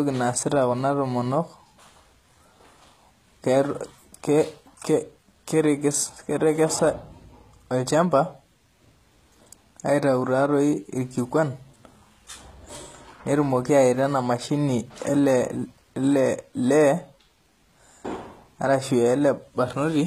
naasita kuna tomonok, [ke ke] ketekesa olchamba aitau taatoi ilkikwan netumoki aaita ena mashinini elee ele lee arashu ele barnoti